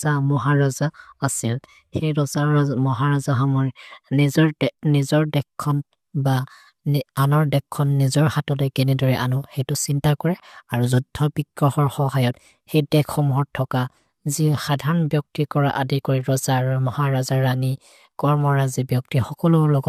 मोह रोज असिल्। हेइ रोज मोह रोज हमर् निजोर् देखोन् ब अनर् देखोन् निजोर् हतोले गेनेदरे अनु। हेतु सिन्त कुरे अरो जोद्धबि कहोर् हो हयत् हेइ देखो मोर् थोक। जिहधन् ब्योक्ति कोर अदिकोरि रोज हर मोह रोज रनि। कोर्मोर जे ब्योक्ति हुकुलु लोगोते